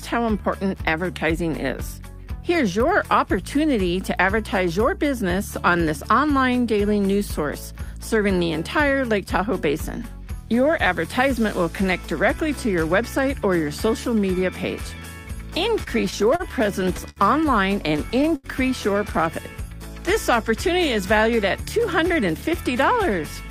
how important advertising is. Here's your opportunity to advertise your business on this online daily news source serving the entire Lake Tahoe Basin. Your advertisement will connect directly to your website or your social media page. Increase your presence online and increase your profit. This opportunity is valued at $250.